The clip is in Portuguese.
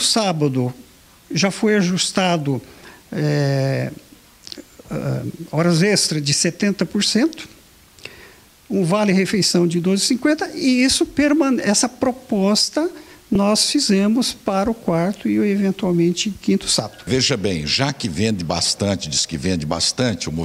sábado, já foi ajustado. É ah, horas extras de 70%, um vale-refeição de 12,50, e isso essa proposta nós fizemos para o quarto e eventualmente quinto sábado. Veja bem, já que vende bastante, diz que vende bastante, o